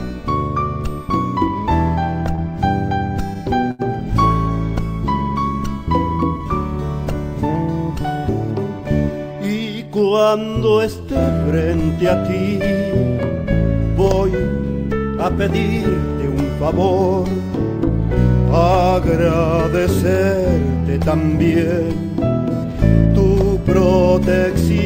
Cuando esté frente a ti, voy a pedirte un favor, agradecerte también tu